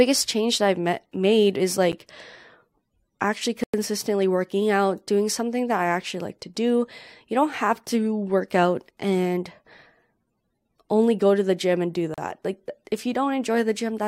biggest change that I've met, made is like actually consistently working out, doing something that I actually like to do. You don't have to work out and only go to the gym and do that. Like if you don't enjoy the gym, that's